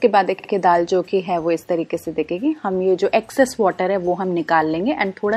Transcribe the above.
के बाद देखिए दाल जो कि है वो इस तरीके से देखेगी हम ये जो एक्सेस वाटर है वो हम निकाल लेंगे एंड थोड़ा